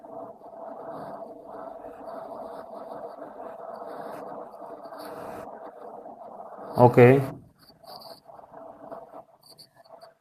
Ok,